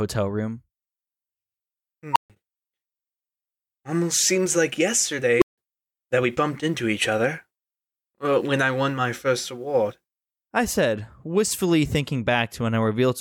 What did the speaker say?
hotel room. Hmm. Almost seems like yesterday that we bumped into each other uh, when I won my first award. I said, wistfully thinking back to when I revealed